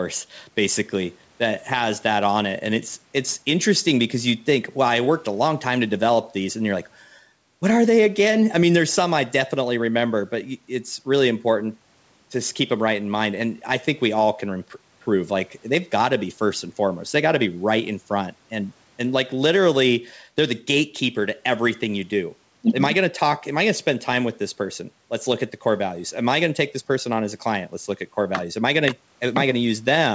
yours, basically, that has that on it. And it's it's interesting because you think, well, I worked a long time to develop these, and you're like, what are they again? I mean, there's some I definitely remember, but it's really important to keep them right in mind. And I think we all can improve. Like they've got to be first and foremost. They got to be right in front, and and like literally, they're the gatekeeper to everything you do. Am I mm-hmm. going to talk? Am I going to spend time with this person? Let's look at the core values. Am I going to take this person on as a client? Let's look at core values. Am I going to am I going to mm-hmm. use them